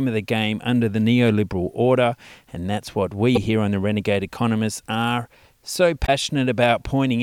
of the game under the neoliberal order, and that's what we here on The Renegade Economists are so passionate about pointing